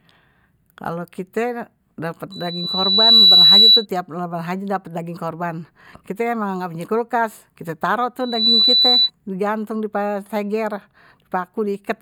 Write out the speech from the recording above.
Kalau kite dapat daging korban. lebaran haji setiap lebaran haji, dapet daging korban. Kite emang nggak punya kulkas, kite taruh itu daging kite, digantung di steger, di paku, diiket